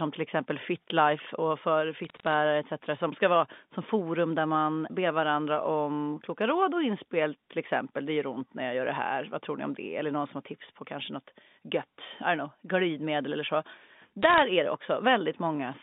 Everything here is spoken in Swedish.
som till exempel Fitlife och för fittbärare etc. som ska vara som forum där man ber varandra om kloka råd och inspel till exempel. Det gör ont när jag gör det här. Vad tror ni om det? Eller någon som har tips på kanske något gött, I don't know, glidmedel eller så. Där är det också väldigt många